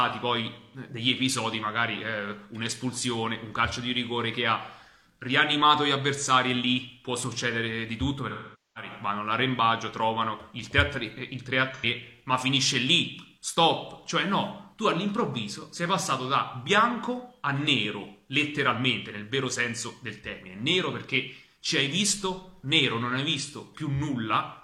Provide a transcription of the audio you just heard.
poi degli episodi, magari eh, un'espulsione, un calcio di rigore che ha rianimato gli avversari e lì può succedere di tutto perché vanno all'arrembaggio, trovano il 3 a 3, ma finisce lì, stop, cioè no, tu all'improvviso sei passato da bianco a nero, letteralmente, nel vero senso del termine. Nero perché ci hai visto nero, non hai visto più nulla,